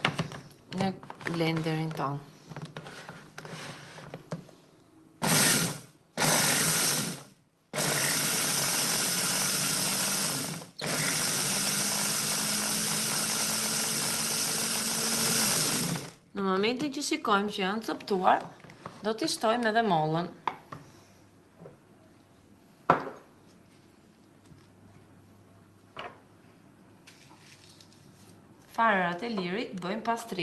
Në blenderin ton. Në momentin që shikojmë që janë të pëtuar, do të shtojmë edhe mollën. farërat e lirit bëjmë pastrimin